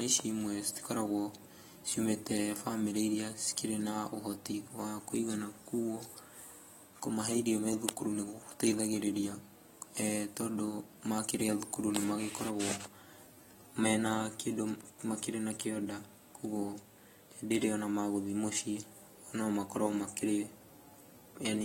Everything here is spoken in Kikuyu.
ici imwe citikoragwo ciumĩte bamĩrĩ iria cikĩrĩ na ũhoti wa kũigana kuoguo kũmahe irio me thukuru nĩgũteithagĩrĩria tondũ makĩrĩa thukuru nĩmakoragwo mena kĩndũ makĩrĩ nakĩo nda, kuoguo rĩrĩa ona magũthiĩ mũciĩ no makorwo makĩrĩ yaani